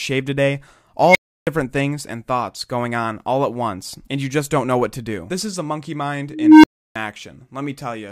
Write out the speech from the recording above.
shave today? all different things and thoughts going on all at once, and you just don't know what to do. This is the monkey mind action, let me tell you.